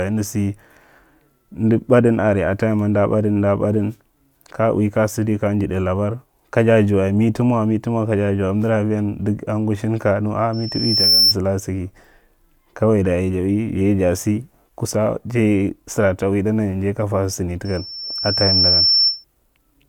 amdo sa, amda ɓadin are, a tayiman amda ɓadin amda ɓada ka ui, ka sidi ka nidai labar, kajar ja’oa, mi taa mwa- mi ta mwa kaja ja’on, amdara avivau duk an ngushin, al mi ta ui jagan salaka saga kawai dayi, ja ye ja sa tai, sara ta uiɗa dan ja ye kaja ta sini takan a tayimdagan.